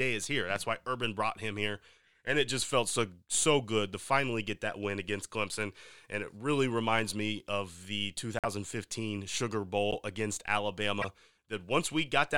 Day is here. That's why Urban brought him here and it just felt so so good to finally get that win against Clemson. And it really reminds me of the 2015 Sugar Bowl against Alabama. That once we got